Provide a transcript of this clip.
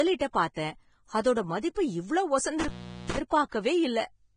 முதலீட்ட பாத்தேன் , அதோட மதிப்பு இவ்ளோ உசந்து எதிர்பார்க்கவே இல்ல.